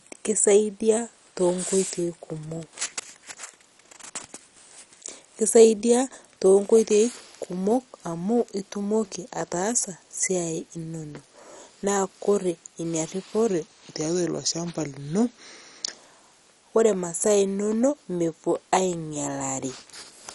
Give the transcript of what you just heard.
keisaidia tenkoitei kumok, keisaidia tenkoitei kumok amu itumokii ataasa siai inonoo naa kore inia riporee taatua lshampaa linoo oree masaa inonoo mepuo ainyalarii.